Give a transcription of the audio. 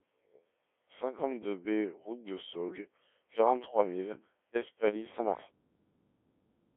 cinquante-deux B route de Saugues, quarante-trois mille Espaly-Saint-Marcel